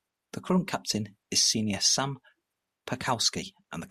The current Captain is senior Sam Perkowsky and the